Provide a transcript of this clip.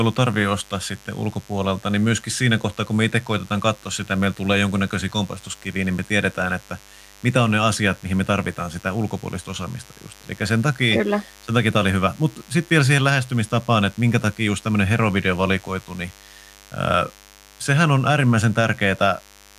tarvii ostaa sitten ulkopuolelta, niin myöskin siinä kohtaa, kun me itse koitetaan katsoa sitä, meillä tulee jonkunnäköisiä kompastuskiviä, niin me tiedetään, että mitä on ne asiat, mihin me tarvitaan sitä ulkopuolista osaamista just. Eli sen takia, Kyllä. sen takia tämä oli hyvä. Mutta sitten vielä siihen lähestymistapaan, että minkä takia just tämmöinen herovideo valikoitu, niin äh, sehän on äärimmäisen tärkeää